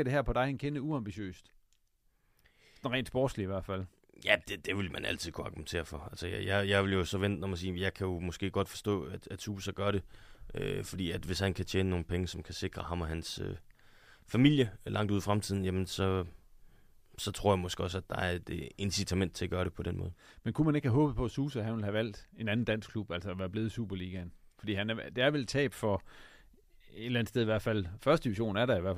det her på dig en kende uambitiøst? Rent sportsligt i hvert fald. Ja, det, det vil man altid kunne argumentere for. Altså, jeg, jeg, jeg vil jo så vente når at siger, jeg kan jo måske godt forstå, at, at så gør det, øh, fordi at hvis han kan tjene nogle penge, som kan sikre ham og hans øh, familie langt ud i fremtiden, jamen så, så tror jeg måske også, at der er et øh, incitament til at gøre det på den måde. Men kunne man ikke have håbet på, at Susa han ville have valgt en anden dansk klub, altså at være blevet Superligaen? Fordi han er, det er vel tab for et eller andet sted i hvert fald, første division er der i hvert